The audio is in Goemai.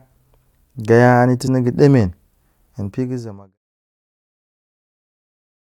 gaya anita̱ na̱ ta̱ ga̱demen, hen pi ga̱ zem a gaya ga̱ tok, to kuma ga̱